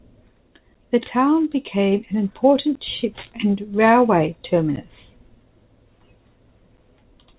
The town became an important ship and railway terminus.